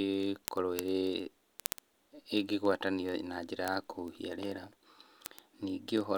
ĩngĩkorwo ĩrĩ ĩngĩgwatanio na njĩra ya kũhuhia rĩera. Ningĩ ũhoro